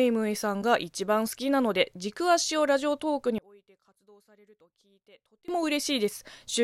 イムイさんが一番好きなので軸足をラジオトークに置いて活動されると聞いてとても嬉しいです収